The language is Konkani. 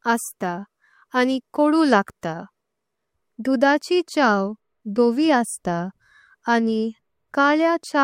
असता आनी कोडु लागता दूधाची चाव धोवी असता। आनी काळया